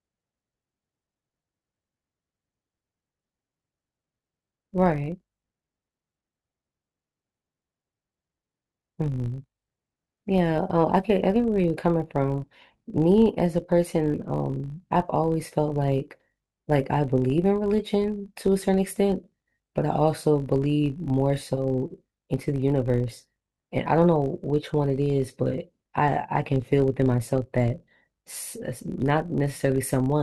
right hmm Yeah, uh, I can I can where you're coming from. Me as a person, um, I've always felt like like I believe in religion to a certain extent, but I also believe more so into the universe. And I don't know which one it is, but I I can feel within myself that s s- not necessarily someone,